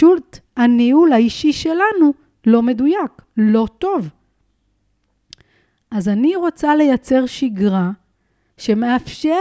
פשוט הניהול האישי שלנו לא מדויק, לא טוב. אז אני רוצה לייצר שגרה שמאפשרת